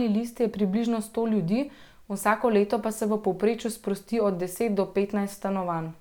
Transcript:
listi je približno sto ljudi, vsako leto pa se v povprečju sprosti od deset do petnajst stanovanj.